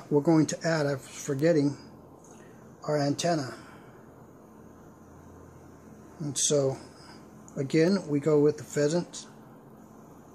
we're going to add, I was forgetting, our antenna. And so, again, we go with the pheasant.